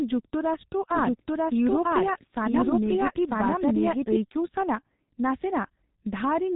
ᱡᱩᱠᱛᱚ ᱨᱟᱥᱴᱨᱚ ᱟᱨ ᱤᱭᱩᱨᱳᱯ ᱨᱮᱭᱟᱜ ᱥᱟᱱᱟᱢ ᱱᱮᱜᱮᱴᱤᱵᱷ ᱵᱟᱡᱟᱨ ᱨᱮᱭᱟᱜ ᱟᱹᱭᱠᱟᱹᱣ ᱥᱟᱞᱟᱜ ᱱᱟᱥᱮᱱᱟᱜ ᱫᱷᱟᱨᱤᱧ